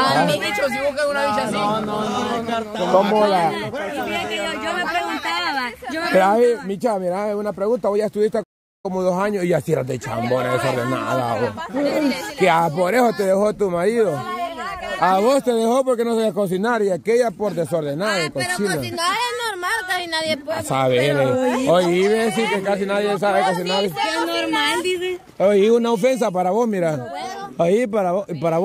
Ah, no, bicho, si buscan una bicha así. No, no, no. ¿Cómo la? Yo me preguntaba. Mira, Micha, mira, una pregunta. Vos ya estuviste como dos años y así eras de chambona desordenada. Que por eso te dejó tu marido. A vos te dejó porque no sabías cocinar y aquella por desordenada. Ah, pero cocinar normal, casi nadie puede. A saber, eh. pero... oye, ves, que casi nadie sabe, casi nadie. Qué normal, dice. Oye, una ofensa para vos, mira. Oye, para, vos, para